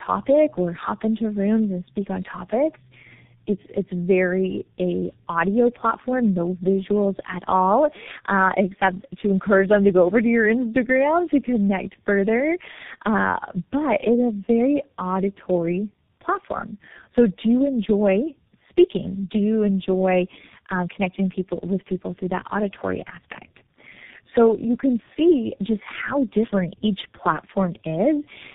topic or hop into rooms and speak on topics it's it's very a audio platform no visuals at all uh, except to encourage them to go over to your instagram to connect further uh, but it's a very auditory platform so do you enjoy speaking do you enjoy um, connecting people with people through that auditory aspect so you can see just how different each platform is.